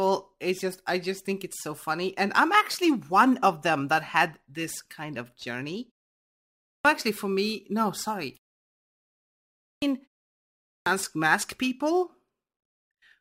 It's just I just think it's so funny, and I'm actually one of them that had this kind of journey. actually, for me, no. Sorry. seen transmasc people